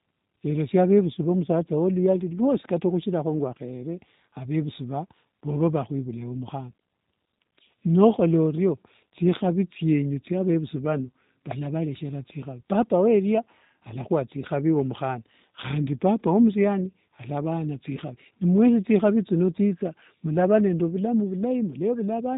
yeresia vevusi va musathawo luhyali luosi kata hushiraho ngawahayere avevusi vo vahwivula ewe mukhana. Nokholq orio thikhavi thienyu thia vevusi vano valavalehera thikhavi. Papa welia alakhua thikhavi wemukhana khandi papa wamusiani yalava vana thikhavi nimuesi thikhavi thino nithitha mulava nde vulamu vulai mulevula vana